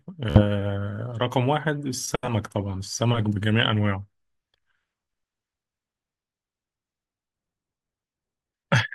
آه رقم واحد السمك طبعا السمك بجميع انواعه